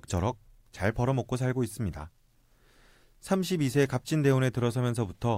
그럭저럭 잘 벌어먹고 살고 있습니다. 32세 갑진대원에 들어서면서부터